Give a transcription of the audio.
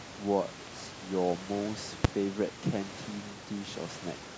what's your most favourite canteen dish or snack